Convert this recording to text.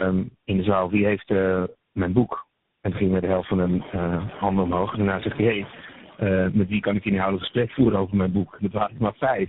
ehm, in de zaal, wie heeft mijn boek? En toen ging de helft van een uh, handen omhoog. Daarna zegt hij, hey, eh, met wie kan ik inhoudelijk gesprek voeren over mijn boek? En het waren er maar vijf.